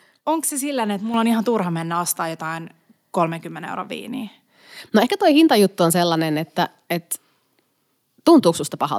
onko se sillä että mulla on ihan turha mennä ostaa jotain 30 euroa viiniä. No ehkä toi hintajuttu on sellainen, että, että tuntuuko susta pahalta